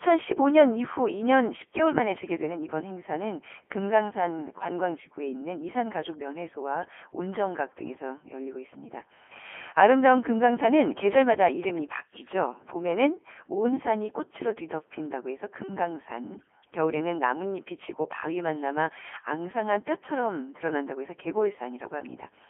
2015년 이후 2년 10개월 만에 지게 되는 이번 행사는 금강산 관광지구에 있는 이산가족 면회소와 온정각 등에서 열리고 있습니다. 아름다운 금강산은 계절마다 이름이 바뀌죠. 봄에는 온 산이 꽃으로 뒤덮인다고 해서 금강산, 겨울에는 나뭇잎이 지고 바위만 남아 앙상한 뼈처럼 드러난다고 해서 개골산이라고 합니다.